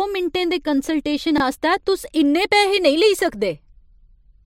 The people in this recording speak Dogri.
मिंटें दे कंसलटेशन आस्तै तुस इन्ने पैहे नेईं लेई सकदे!